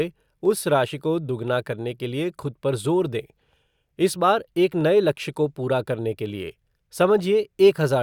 उस राशि को दुगना करने के लिए खुद पर ज़ोर दें, इस बार एक नए लक्ष्य को पूरा करने के लिए, समझिए एक हजार